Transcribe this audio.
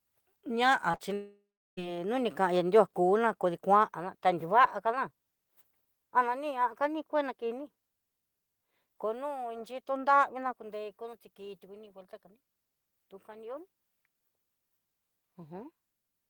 Ña'a xhi nonikanya nrio kuna, kodi kuan ná ta nrio vakana, anani na'a kani cuenna kini, kono xhiton davina konre kono ti kii tuni vuelta kani tujandiol uj.